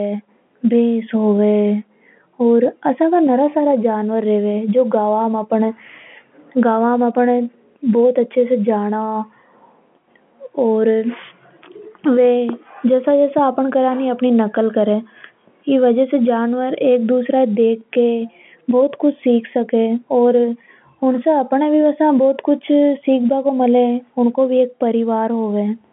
भेस होवे उन्हें अपन पाला ये सब जानवर अपनी नकल करवा लाग जावे। इनको भी एक परिवार होवे जिसे ये सब सीख जावे।